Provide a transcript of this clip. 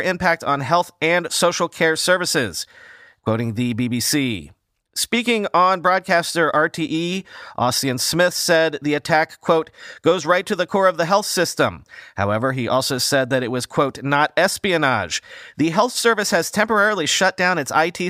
impact on health and social care services, quoting the BBC. Speaking on broadcaster RTE, Ossian Smyth said the attack, quote, goes right to the core of the health system. However, he also said that it was, quote, not espionage. The health service has temporarily shut down its IT